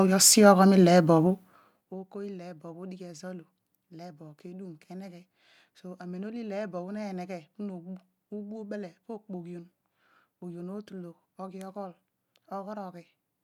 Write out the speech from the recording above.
esioyom ileebo bho, ekuom ileebo ke edum ke eneghe so amen olo ileebo blo neneghe po obu, obu ubele po okpoghion, ukpoghion otologh oghi oghol oghoroghi